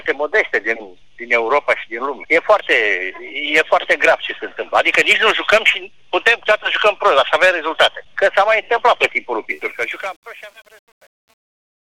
foarte modeste din, din Europa și din lume. E foarte, e foarte grav ce se întâmplă. Adică nici nu jucăm și putem câteodată jucăm prost, dar să avem rezultate. Că s-a mai întâmplat pe timpul lupilor, că jucam prost și avem rezultate. Sau pe timpul